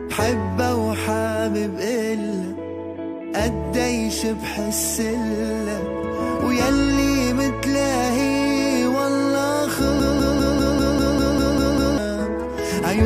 بحبه وحابب إلا قديش بحس إلا ويلي متلاهي والله خلصوا